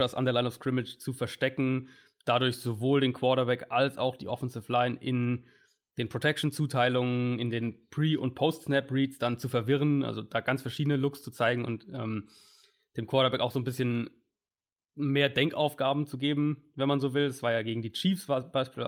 an der Line of Scrimmage zu verstecken, dadurch sowohl den Quarterback als auch die Offensive Line in den Protection-Zuteilungen in den Pre- und Post-Snap-Reads dann zu verwirren, also da ganz verschiedene Looks zu zeigen und ähm, dem Quarterback auch so ein bisschen mehr Denkaufgaben zu geben, wenn man so will. Es war ja gegen die Chiefs war beispielsweise